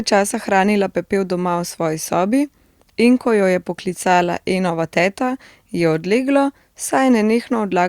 časa hranila pepel doma v svoji sobi, in ko jo je poklicala Enova teta, ji je odleglo, saj je nenehno